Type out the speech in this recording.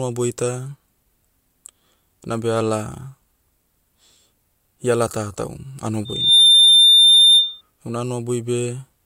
hanuaboi ta, nabe ala, ialata atahum, hanoboina. Ouna hanoboi beh,